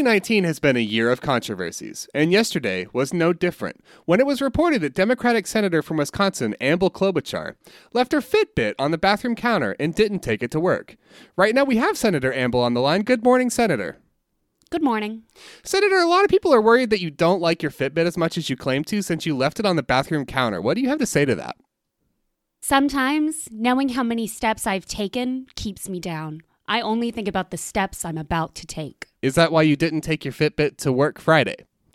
2019 has been a year of controversies, and yesterday was no different when it was reported that Democratic Senator from Wisconsin, Amble Klobuchar, left her Fitbit on the bathroom counter and didn't take it to work. Right now, we have Senator Amble on the line. Good morning, Senator. Good morning. Senator, a lot of people are worried that you don't like your Fitbit as much as you claim to since you left it on the bathroom counter. What do you have to say to that? Sometimes knowing how many steps I've taken keeps me down. I only think about the steps I'm about to take. Is that why you didn't take your Fitbit to work Friday?